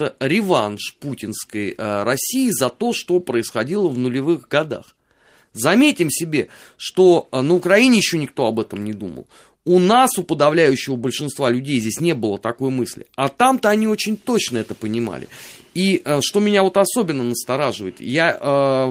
реванш путинской э, России за то, что происходило в нулевых годах. Заметим себе, что э, на Украине еще никто об этом не думал. У нас, у подавляющего большинства людей, здесь не было такой мысли. А там-то они очень точно это понимали. И э, что меня вот особенно настораживает, я э,